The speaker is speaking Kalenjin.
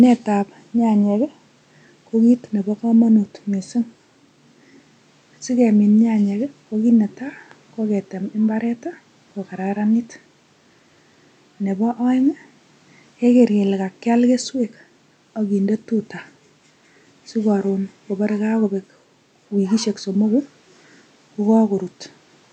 Minet ab nyanyik ko kiit nepo komonut mising'. Sikemin nyanyik, ko kiit netai, koketem imbaret kokararanit. Nepo oeng' keker kele kakial keswek akinde tuta. Sikoroon kopore kokopek wikisyek somoku, kokorut.